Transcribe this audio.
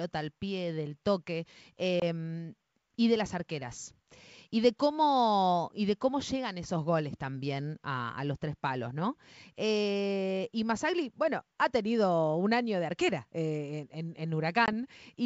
pelota al pie, del toque em, y de las arqueras y de cómo, y de cómo llegan esos goles también a, los tres palos, ¿no? Eh, y Masagli, bueno, ha tenido un año de arquera eh, en, Huracán.